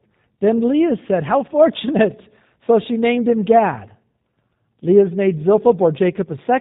Then Leah said, How fortunate! So she named him Gad. Leah's maid Zilpah bore Jacob a second